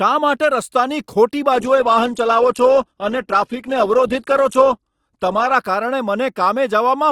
શા માટે રસ્તાની ખોટી બાજુએ વાહન ચલાવો છો અને ટ્રાફિકને અવરોધિત કરો છો? તમારા કારણે મને કામે જવામાં